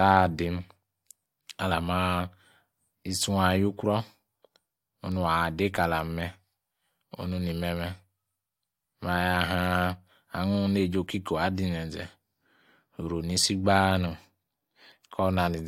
adim alami ison ayu kruor, onu a'dei kalem me onu ni meme maya haa ahgun ni eije akikor hii eijei kikor obaa